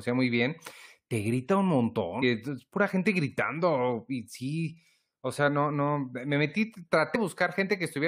muy bien. Te grita un montón, oye, es pura gente gritando y sí, o sea, no, no, me metí, traté buscar gente que estuviera